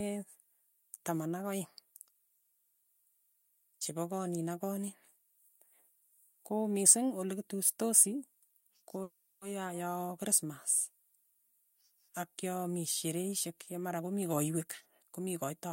taman ak aeng', chepo konin ak konin, ko mising olekituisoti ko ya ya krismas, ak ya mii shereishek, ye mara komii kaiwek. ko mii koitop